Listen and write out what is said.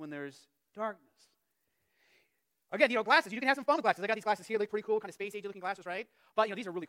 when there's darkness. Again, you know, glasses. You can have some fun with glasses. I got these glasses here. They look pretty cool, kind of space agey looking glasses, right? But, you know, these are really cool